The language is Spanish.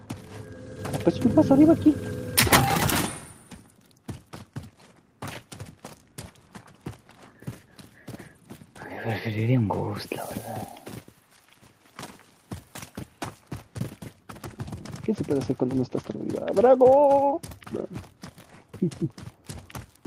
Pues qué pasa arriba aquí. Me preferiría un ghost, la verdad. ¿Qué se puede hacer cuando no estás arriba? ¡Bravo!